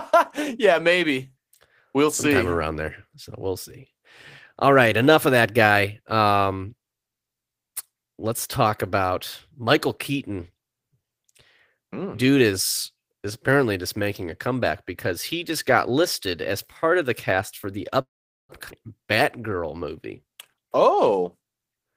yeah, maybe. We'll Sometime see. Sometime around there. So we'll see. All right, enough of that guy. Um, let's talk about Michael Keaton. Mm. Dude is is apparently just making a comeback because he just got listed as part of the cast for the upcoming Batgirl movie. Oh.